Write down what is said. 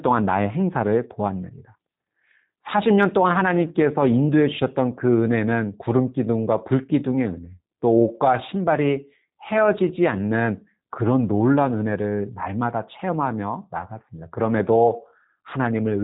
동안 나의 행사를 보았느니라. 40년 동안 하나님께서 인도해 주셨던 그 은혜는 구름 기둥과 불 기둥의 은혜, 또 옷과 신발이 헤어지지 않는 그런 놀란 은혜를 날마다 체험하며 나갔습니다. 그럼에도 하나님을